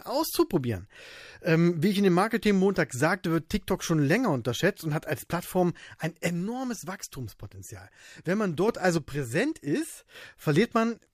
auszuprobieren. Ähm, wie ich in dem Marketing-Montag sagte, wird TikTok schon länger unterschätzt und hat als Plattform ein enormes Wachstumspotenzial. Wenn man dort also präsent ist, verliert man